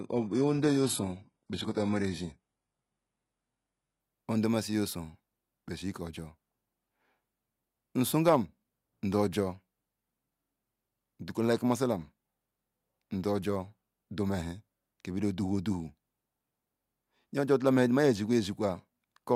owerun nde iya so be shin kwatal omomaral eshin ko ojor nsogam nde ojor mike kamassiha ke nu dowhom odowho ndo jerdo massilam yin jor dolama han ma yin jor dolama han ma yeshi qua ba